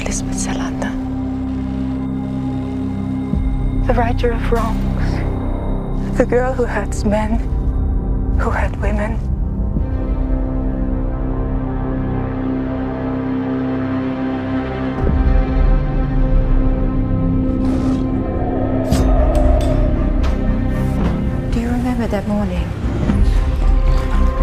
Lisbeth Salander? The righter of wrongs. The girl who hurts men, who hurt women. Do you remember that morning?